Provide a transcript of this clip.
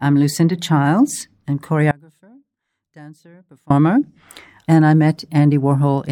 I'm Lucinda Childs. I'm choreographer, performer, and I met Andy Warhol